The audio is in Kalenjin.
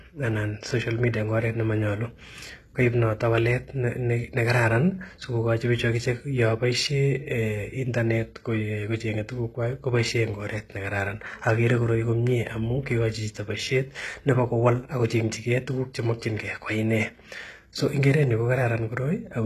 anan social media en oret nemonyolu koib noton walet nekararan sikogochi bichu ak ichek yon boisiie internet kocheng'e tuguukwak koboiisien en oret ne kararan komie amun kiigochi boisiet nebo kowalak kochengchige tuguk chemokinge koine ko kerenyun ko kararan koroi ak